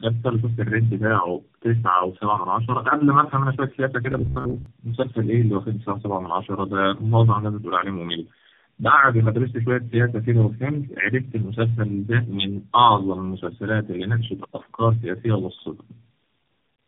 المسلسل وشفت الريت بتاعه تسعة أو سبعة من عشرة قبل ما أفهم أنا شوية سياسة كده كنت أنا أقول مسلسل إيه اللي واخد تسعة وسبعة من عشرة ده معظم الناس بتقول عليه ممل بعد ما درست شوية سياسة كده وفهمت عرفت المسلسل ده من أعظم المسلسلات اللي ناقشت أفكار سياسية وبسطتها